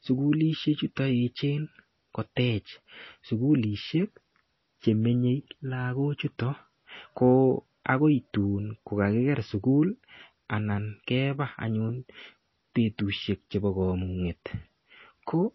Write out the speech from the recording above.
sukulishek chuto yechen kotech sukulishek chemenyei lakochuto ko akoi tuun kokakiker sukul anan keba anyun betushek chebo komung'et ko